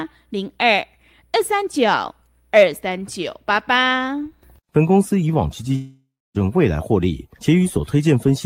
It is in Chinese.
零二二三九二三九八八。本公司以往之绩证未来获利，且与所推荐分析